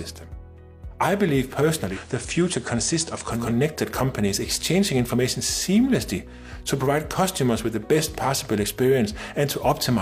I believe personally the future consists of connected companies exchanging information seamlessly to provide customers with the best possible experience and to optimize